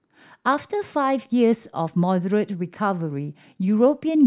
after five years of moderate recovery European